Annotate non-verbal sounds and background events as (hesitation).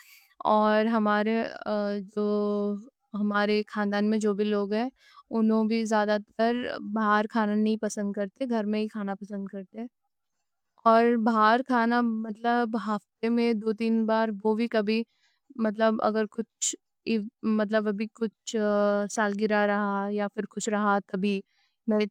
اور ہمارے (hesitation) خاندان میں جو بھی لوگ ہیں انہوں بھی زیادہ تر باہر کھانا نہیں پسند کرتے، گھر میں ہی کھانا پسند کرتے اور باہر کھانا مطلب ہفتے میں دو تین بار، وہ بھی کبھی مطلب، ابھی کچھ (hesitation) سالگیرہ رہا رہا یا پھر کچھ رہا، کبھی میں